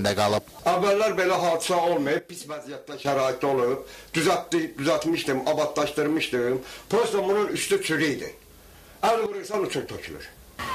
qalıb. Əvvəllər belə hadisə olmayıb, pis vəziyyətdə şərait olub, düzəltdi, düzəltmişdim, abadlaşdırmışdım. Prosta bunun üstü çürü idi. Əl vurursan uçur tökülür.